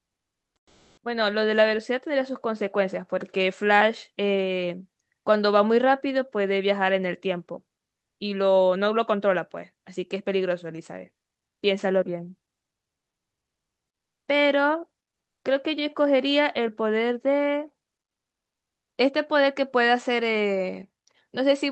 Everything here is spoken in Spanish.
Bueno, lo de la velocidad tendría sus consecuencias, porque Flash, eh, cuando va muy rápido, puede viajar en el tiempo y lo, no lo controla, pues. Así que es peligroso, Elizabeth. Piénsalo bien. Pero creo que yo escogería el poder de... Este poder que puede hacer... eh, No sé si